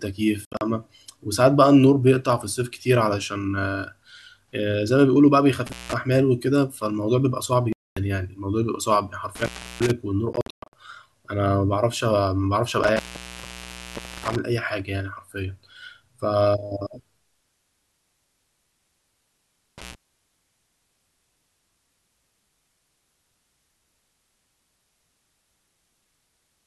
التكييف فاهمه وساعات بقى النور بيقطع في الصيف كتير علشان آه، زي ما بيقولوا بقى بيخففوا الاحمال وكده فالموضوع بيبقى صعب يعني الموضوع بيبقى صعب حرفيا لك والنور قاطع انا ما بعرفش ما بعرفش ابقى اعمل اي حاجه يعني حرفيا فا